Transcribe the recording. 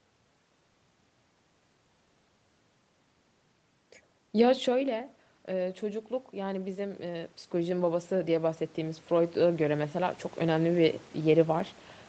Ya şöyle e, çocukluk yani bizim e, psikolojinin babası diye bahsettiğimiz Freud'a göre mesela çok önemli bir yeri var.